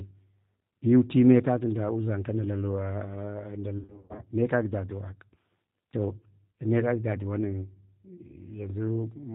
Iwutime kakkana ndudʒangna nda laluwama nekak dad akak. To nekab dad wanan yanʒu